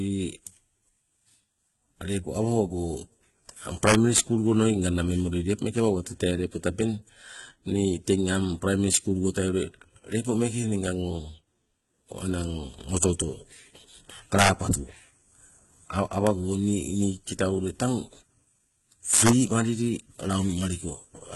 lepo awa owago praimari skul go onoi lepo meeke awa owatu nganna memori tee lepo tabeng. Nii teng ang praimari skul goi tai ule lepo meeke ngang enang oto oto kalapatu awago nii- nii kitau ule tang fri malili launu maliko